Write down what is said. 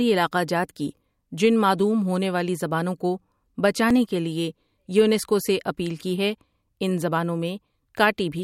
علاقہ جات کی جن معدوم ہونے زبانوں کو بچانے کے لیے یونیسکو سے اپیل کی ہے ان زبانوں میں کاٹی بھی